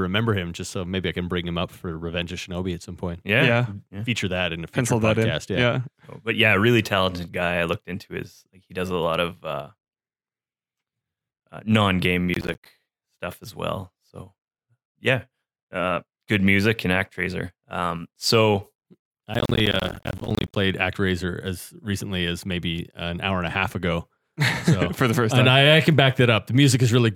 remember him just so maybe I can bring him up for Revenge of Shinobi at some point. Yeah, yeah. feature that in a future Pencil podcast. Yeah, yeah. Oh, but yeah, really talented guy. I looked into his like he does a lot of uh, uh, non-game music stuff as well. So yeah, uh, good music and ActRaiser. Um, so I only uh, have only played ActRaiser as recently as maybe an hour and a half ago. So, for the first time. And I, I, can back that up. The music is really